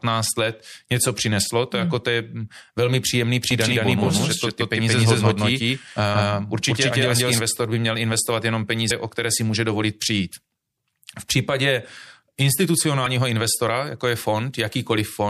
patnáct let něco přineslo. To, je hmm. jako to je velmi příjemný přidaný bonus, mm. že to ty peníze zhodnotí. Určitě andělský investor by měl investovat jenom peníze, o které si může dovolit přijít. V případě institucionálního investora, jako je fond, jakýkoliv fond,